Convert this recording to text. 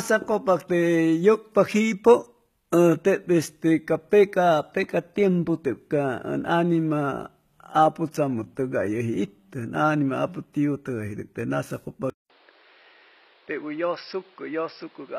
a cʉpak te yʉgpacjipʉ tep este ca peca tiempu tep ca ʉn anima aputzamʉtʉga'is itʉ anima apu tiu tʉgay tep te nas acʉpac itʉ tep hʉy yʉsucʉ hʉy yʉsucʉca